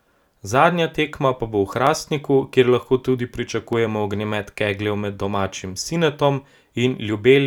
Zadnja tekma pa bo v Hrastniku, kjer lahko tudi pričakujemo ognjemet kegljev med domačim Sinetom in Ljubeljem